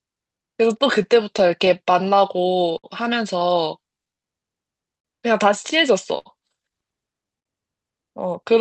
그래서 또 그때부터 이렇게 만나고 하면서 그냥 다시 친해졌어. 어,